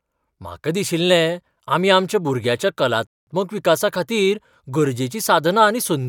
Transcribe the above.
म्हाका दिशिल्लें आमी आमच्या भुरग्याच्या कलात्मक विकासाखातीर गरजेचीं साधनां आनी संदी